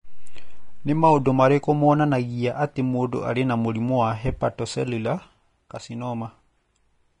Nĩ maũndũ marĩkũ monanagia atĩ mũndũ arĩ na mũrimũ wa hepatocellular carcinoma?